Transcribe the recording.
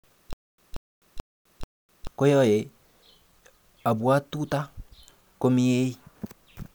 koyaya apuatuta komiei